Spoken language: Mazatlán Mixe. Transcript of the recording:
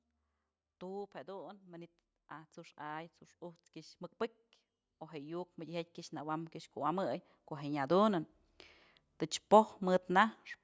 tu'ubë jedun manytë aj t'sux a'ay t'sux ujt's kyëx mëkpëkyë o je'e yuk mëdyjatyë kyëx nëwam kyëx kuwamëy ko'o je'e nyadunë tëch o'oj mëd naxpë